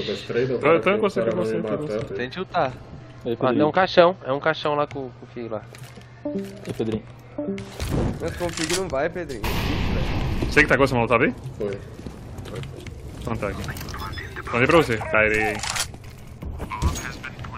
Lucas, três. Então, então eu tô em conselho com você. Tem que lutar. Ah, é um caixão, é um caixão lá com, com o filho, lá. E Pedrinho? Mas config não vai, Pedrinho. Você que tá com essa malta tá aí? bem? Foi. Foi. Então tá aqui. Mandei pra você, pra ele aí.